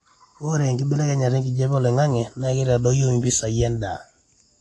ore enkbelekenyata enkijape oloingangi naa keitadoyio impisai endaa